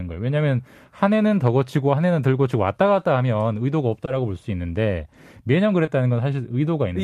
거예요. 왜냐하면 한 해는 더 거치고 한 해는 덜 거치고 왔다 갔다 하면 의도가 없다라고 볼 수 있는데 매년 그랬다는 건 사실 의도가 있는